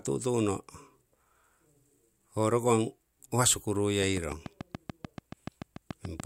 tu'tu'no uwa sikuruyei rong impa